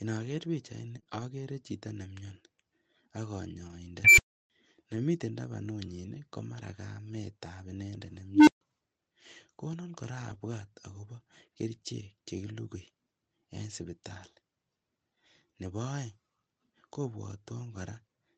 inoker pichaini okere chito nemioni ak konyoindet, nemiten tabanunyin komara ko kametab inendet nemioni, konon abwat kora akobo kerichek chekilukui en sipitali, nebo oeng kobwotwon kora